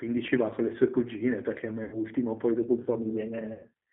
quindi ci va con le sue cugine perché a me Ultimo poi dopo un po' mi viene...